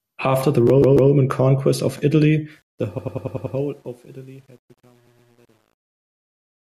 After the Roman conquest of Italy "the whole of Italy had become Latinized".